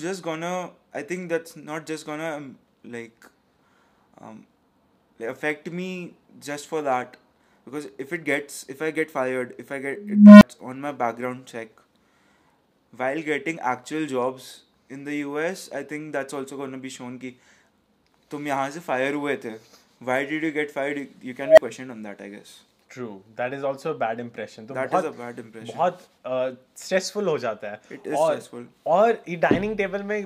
just gonna I think that's not just gonna um, like um, affect me just for that because if it gets if I get fired if I get that's on my background check while getting actual jobs in the US I think that's also gonna be shown ki तुम यहाँ से fire हुए थे why did you get fired you questioned on that I guess True. That is also a bad impression. That is a bad impression. बहुत uh, stressful हो जाता है. It is और, stressful. और ये dining table में